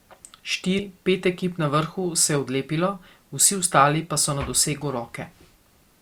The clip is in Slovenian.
Štiri, pet ekip na vrhu se je odlepilo, vsi ostali pa so na dosegu roke.